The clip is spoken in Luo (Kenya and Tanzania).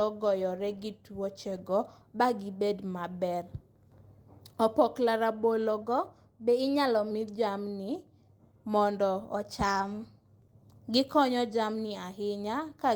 gore gituochego ma gibed maber. Opoko rabologo be inyalo mi jamni mondo ocham. Gikonyo jamni ahinya